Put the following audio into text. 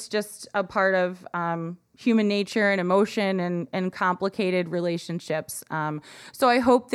just a part of um, human nature and emotion and, and complicated relationships. Um, so I hope